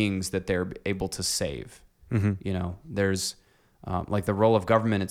beings that they're able to save. Mm-hmm. You know, there's um, like the role of government